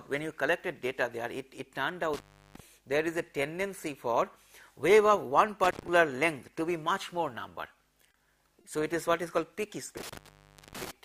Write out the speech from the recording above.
out when you collected data there, it, it turned out there is a tendency for wave of one particular length to be much more number. So, it is what is called picky spectrum, picked